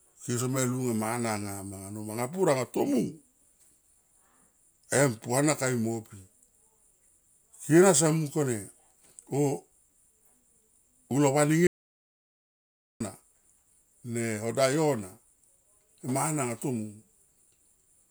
kese me lunga mana nga no manga pur anga tomung em puana kamui mo pi kena se mung kone o hulo vaning na ne hoda yo na e mana nga tomung,